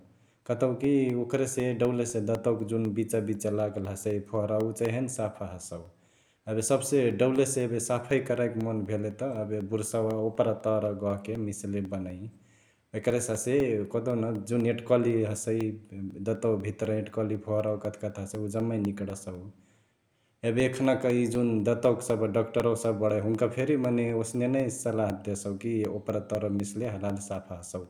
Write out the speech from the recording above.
कतौकी ओकरसे डौलेसे दंतवा जुन बिचा बिचा लगाल हसई फोहरवा उ चैं हैने सफा हसौ ।एबे सबसे डौलेसे एबे साफा करके मन भेले त एबे बुरुसावा उपरा तर गहके मिसले बनै । एकरसे हसे कहदेउन जुन एंट्कली हसै दतवा भित्रा एंट्कली फोहरावा कथकथी हसै उ जम्मै निकडसउ । एबे एखनाक इ जुन दंतवाक सभ डक्टरवा सभ बडै हुन्का फेरी मने ओसने नै सल्लाह देसउ कि ओपरा तर मिस्ले हलाहाली साफा हसउ